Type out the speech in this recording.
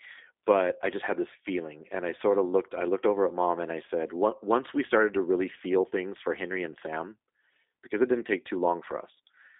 but i just had this feeling and i sort of looked i looked over at mom and i said once we started to really feel things for henry and sam because it didn't take too long for us